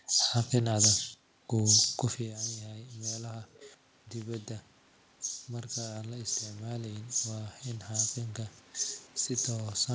xaaqin adag uu ku fiican yahay meelaha dibadda. Marka aan la isticmaaleyn, waa in xaaqinka si toosan